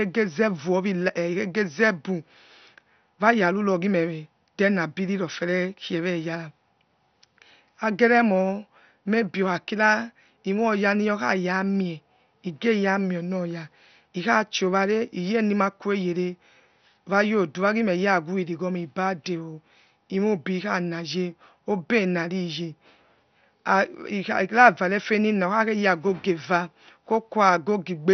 ikhegezevoi ikhegzebu wara rurogimede abi rofiore kloyars ageremo mabre okhakira amoiyaniyakharamie igeramie onoya ikhachioware lyeningakue yrere wagode gimeyawe irighomel i badeo imobi khanaye, obenariye het na kave efening okha kheya gogo, eva kokta agogo